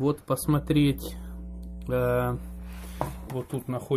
вот посмотреть, вот тут находится